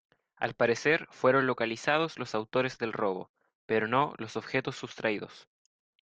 Al parecer fueron localizados los autores del robo, pero no los objetos sustraídos.